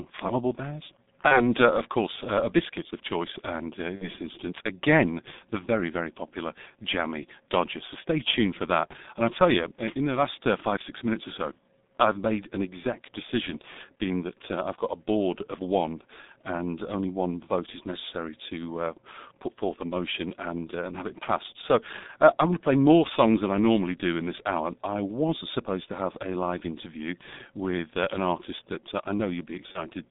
flammable bears and uh, of course uh, a biscuit of choice and uh, in this instance again the very very popular jammy dodger so stay tuned for that and i tell you uh, in the last uh, five six minutes or so I've made an exact decision, being that uh, I've got a board of one and only one vote is necessary to uh, put forth a motion and, uh, and have it passed. So uh, I'm going to play more songs than I normally do in this hour. I was supposed to have a live interview with uh, an artist that uh, I know you'll be excited